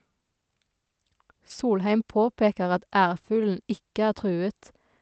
Solheim påpeker at ærfuglen ikke er truet,